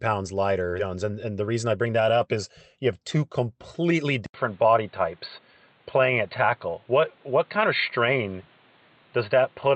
pounds lighter Jones. And and the reason I bring that up is you have two completely different body types playing at tackle. What what kind of strain does that put